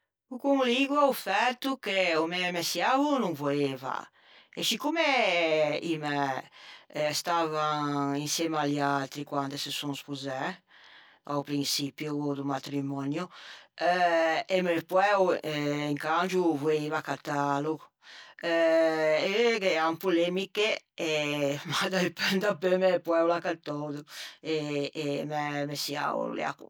pe quello lì gh'é o fæto che o mæ messiävo o no voeiva e scicomme i mæ stavan insemme a loiatri quande se son sposæ a-o prinçipio do matrimonio e mæ poæ in cangio o voeiva accattâlo eh gh'ean polemiche ma dapeu mæ poæ o l'à acattou e mæ messiävo o l'ea